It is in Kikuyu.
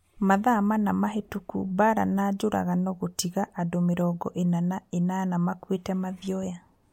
Mathaa mana mahĩtũku Mbaara nĩ njũragano gũtiga andũ mĩrongo ina na inana makuĩte Mathioya